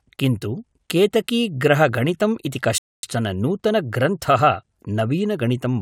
किन्तु केतकीग्रहगणितम् इति कश्चन नूतनग्रन्थः नवीनगणितं